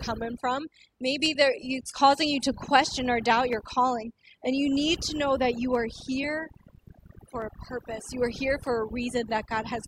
coming from. Maybe it's causing you to question or doubt your calling. And you need to know that you are here for a purpose. You are here for a reason that God has